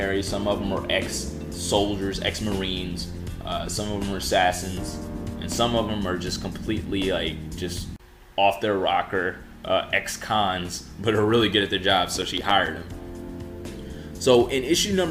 some of them are ex-soldiers, ex-marines, uh, some of them are assassins, and some of them are just completely like just off their rocker, uh, ex-cons, but are really good at their job. So she hired them. So in issue number